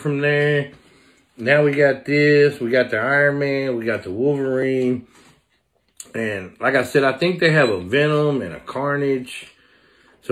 from there. Now we got this. We got the Iron Man. We got the Wolverine. And like I said, I think they have a Venom and a Carnage. So